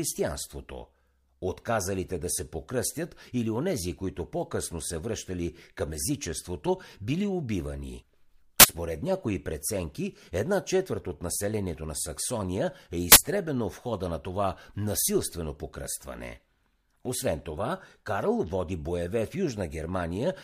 християнството. Отказалите да се покръстят или онези, които по-късно се връщали към езичеството, били убивани. Според някои преценки, една четвърт от населението на Саксония е изтребено в хода на това насилствено покръстване – освен това, Карл води боеве в Южна Германия